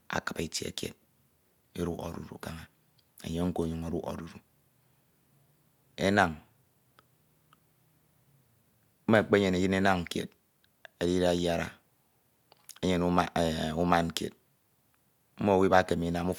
akiba itie kied eduọk odudu kaña, enye nko ọnyuñ ọduọk odudu, enañ mekpenyene eyin enañ kied edi ayara enyene uman kied, mmo owu iba ekeme inam